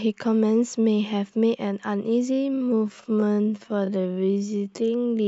his comments may have made an uneasy movement for the visiting